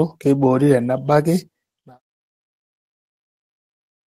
keiboori tenebaki inaapuku naapaashipaasha.